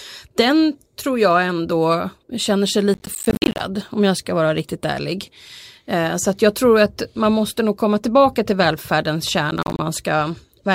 Den tror jag ändå känner sig lite förvirrad om jag ska vara riktigt ärlig. Eh, så att jag tror att man måste nog komma tillbaka till välfärdens kärna om man ska